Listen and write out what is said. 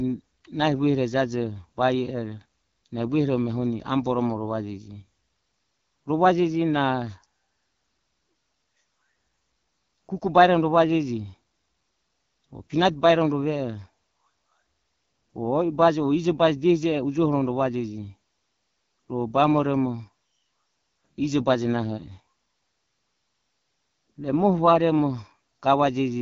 nahi vuehorore jadoho ba i rodeni na e vuehorovoromo amo boromo rovaje. Rovajeje na kukue baeromo rovajeje o peanutie baeromo rove oho o o i baje o ijobaje eho ujohoromo rovajeje. Ro bamoromo ijobaje naho i e muoho vaeromo gavajeje